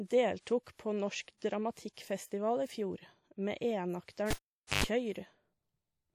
deltok på Norsk Dramatikkfestival i fjor, med enakteren "Køyr!".